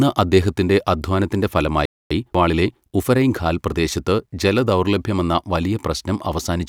അദ്ദേഹത്തിന്റെ അദ്ധ്വാനത്തിന്റെ ഫലമായി പൗഡിഗഡവാളിലെ ഉഫരൈംഖാൽ പ്രദേശത്ത് ജലദൗർലഭ്യമെന്ന വലിയ പ്രശ്നം അവസാനിച്ചിരിക്കുന്നു.